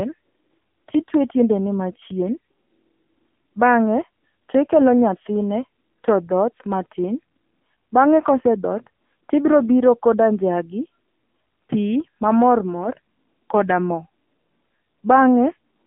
ti twe tiende ne machien bang'e to ikelo nyathine to dhoth matin .Bang'e kosedhoth to ibro biro koda njagi, pii ma mor mor koda moo, .Bang'e